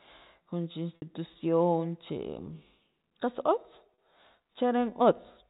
junch institución che qas otz cheren otz